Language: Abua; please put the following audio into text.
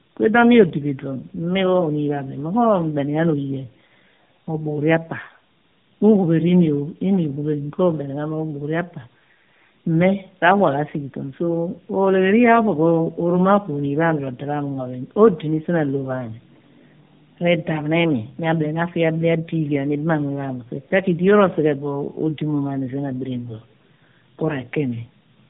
ohm ghalamo iduon mi odibo ulnon mi pho onin pho abidi min ko bem ghan oye mo berrian pa ughupheri iim ou mo imi u/ghuphon mi ko/waghan sighiron so obegher, iyaar pho r´ooroma pho ode pho ami anno bo iimi odini siphe aloor pho ami r`idaph ni iimi nn abile ni asughe ken adughi aani ibamanmuny pho ami ku ipe kh teli yoor osighe bo ku odimom aani sien abnin pho ku re ki ni.